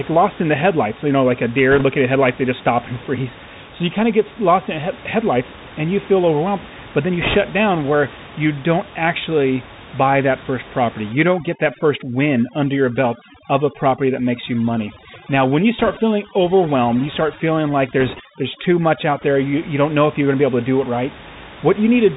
lost in the headlights. You know, like a deer looking at headlights, they just stop and freeze. So you kind of get lost in he- headlights and you feel overwhelmed, but then you shut down where you don't actually buy that first property. You don't get that first win under your belt of a property that makes you money. Now, when you start feeling overwhelmed, you start feeling like there's there's too much out there. You you don't know if you're going to be able to do it right. What you need to